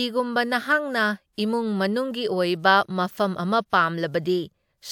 ꯀꯔꯤꯒꯨꯝꯕ ꯅꯍꯥꯛꯅ ꯏꯃꯨꯡ ꯃꯅꯨꯡꯒꯤ ꯑꯣꯏꯕ ꯃꯐꯝ ꯑꯃ ꯄꯥꯝꯂꯕꯗꯤ,